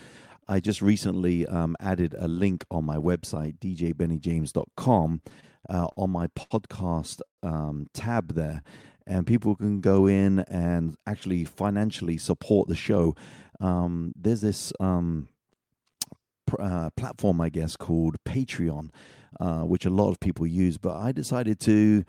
I just recently um, added a link on my website, djbennyjames.com, uh, on my podcast um, tab there. And people can go in and actually financially support the show. Um, there's this. Um, uh, platform, I guess, called Patreon, uh, which a lot of people use. But I decided to